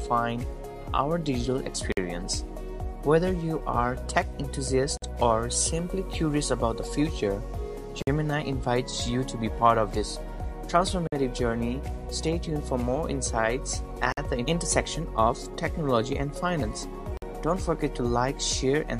redefine our digital experience. Whether you are tech enthusiast or simply curious about the future, Gemini invites you to be part of this transformative journey. Stay tuned for more insights at the intersection of technology and finance. Don't forget to like, share, and